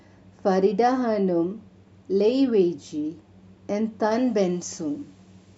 Faridah Hanum Lai Weijie and Tan Ban Soon